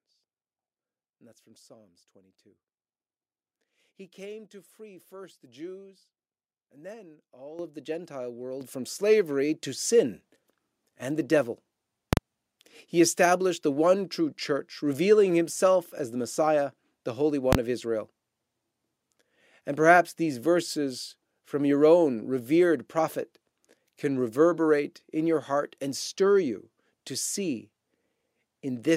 And that's from Psalms 22. He came to free first the Jews and then all of the Gentile world from slavery to sin and the devil. He established the one true church, revealing himself as the Messiah the Holy One of Israel. And perhaps these verses from your own revered prophet can reverberate in your heart and stir you to see in this